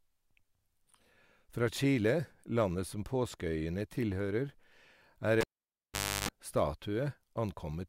Fra Chile , landet som Påskeøyene tilhører, er statue ankommet